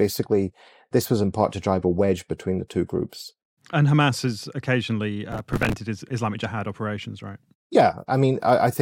Basically, this was in part to drive a wedge between the two groups. And Hamas has occasionally uh, prevented Islamic Jihad operations, right? Yeah, I mean, I, I